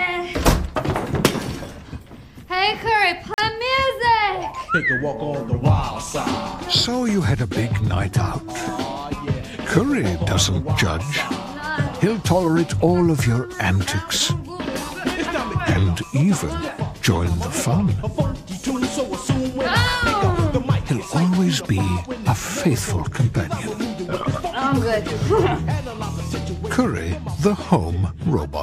Kuri, play music! Take a walk on the wild side. So you had a big night out. Kuri doesn't judge. He'll tolerate all of your antics. And even join the fun. He'll always be a faithful companion. I'm good. Kuri, the home robot.